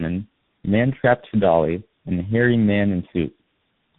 woman man strapped to dolly and hairy man in suit